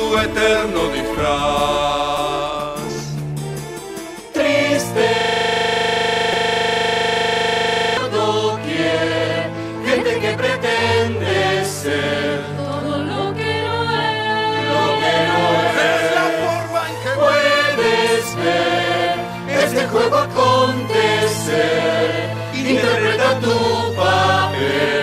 tu eterno disfraz. ser Todo lo que que no es la forma en puedes este juego interpreta tu papel.